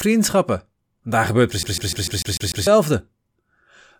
vriendschappen. Daar gebeurt precies hetzelfde.